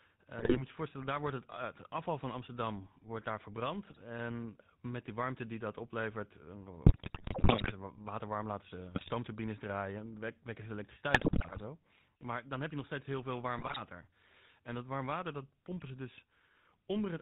eh, je moet je voorstellen, daar wordt het, afval van Amsterdam wordt daar verbrand. En met die warmte die dat oplevert, maken ze water warm, laten ze stoomturbines draaien, wek, wekken ze elektriciteit op daar zo. Maar dan heb je nog steeds heel veel warm water. En dat warm water, dat pompen ze dus onder het